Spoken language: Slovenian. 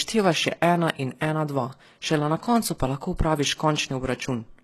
seštevaš je ena in ena dva, šele na koncu pa lahko opraviš končni obračun.